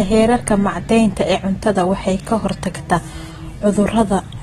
heerarka macdanta ee cuntada waxay ka hortagtaa cudurrada